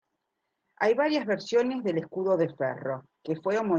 Hay varias versiones del escudo de Ferro, que fueron